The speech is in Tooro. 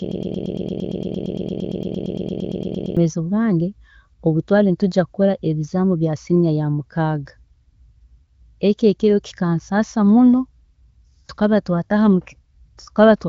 mubwomeezi bwange kikaba obu twaali nitujya kukora ebibuuzo bya senior ya mukaaga, eki ekiro kikansaasa muno, tukaba twataaha mu, tukaba